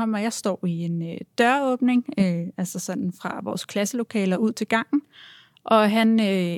ham, og jeg står i en øh, døråbning, øh, altså sådan fra vores klasselokaler ud til gangen, øh, og han øh,